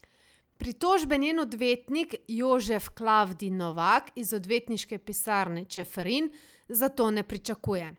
Pritožbe njen odvetnik Jožef Klavdij Novak iz Odvetniške pisarne Čeferin zato ne pričakuje.